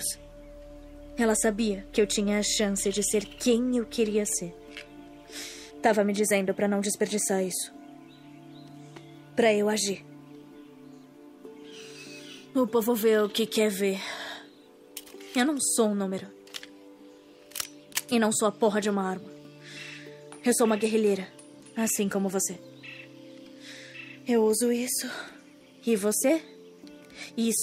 Ela sabia que eu tinha a chance de ser quem eu queria ser. Tava me dizendo para não desperdiçar isso. Para eu agir. O povo vê o que quer ver. Eu não sou um número. E não sou a porra de uma arma. Eu sou uma guerrilheira, assim como você. Eu uso isso. E você? Isso